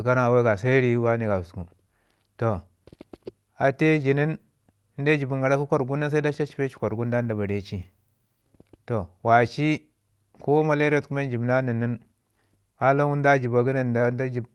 ɗikana awayu ga se ri wane kasau. Toh atu ye ju nin in Jibin gara kə kwargun nin se nda cacpe ci kwargun da bare ci. Toh waci ko maleriya tuku jibna nən nin ka lawan gu nda jiba kə nin da